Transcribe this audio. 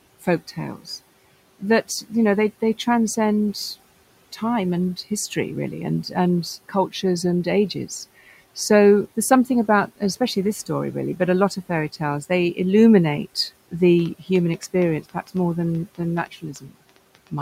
folk tales, that you know they, they transcend time and history, really, and, and cultures and ages. So there's something about, especially this story, really, but a lot of fairy tales, they illuminate the human experience perhaps more than, than naturalism might